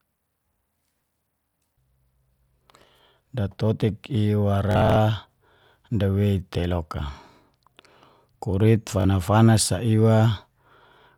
datotik iwara dawei tei loka. Kurit fanas- fanas iwa,